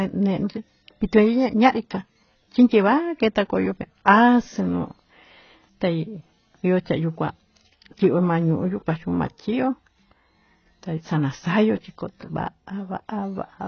kandete ituu ñoo ñavii ka'a chincheva keta koyo haxinuu té yuu chiyo kuá, yio vañuñu kachún vachió naxanaxayo chí kotuu va'a vá